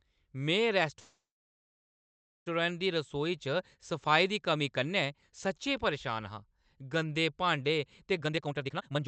में रैस्टोरैंट दी रसोई च सफाई दी कमी कन्नै सच्चैं परेशान हा। गंदे भांडे ते गंदे काउंटर दिक्खना